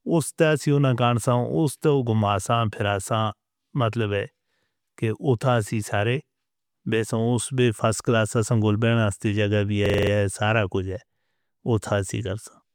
اس تے اسیوں نا کانساؤں، اس تے گھماؤساؤں، مطلب ہے کہ اتھا اسی سارے، بسوں اس بے فاسکلاسہ سنگل بینہ استے جگہ بھی ہے، سارا کچھ ہے، اتھا اسی کرساں،